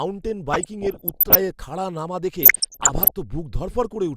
mountain বাইকিংয়ের উৎরাইয়ে খাড়া নামা দেখে আভার তো বুক ধড়ফড় করে